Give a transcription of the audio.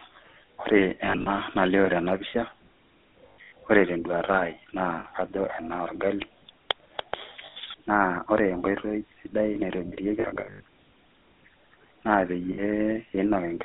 Ore ena nalioo tena pisha ore tenduata ai naa kajo enaa orgali naa ore enkoitoi sidai naitobirieki orgali naa peyie iinok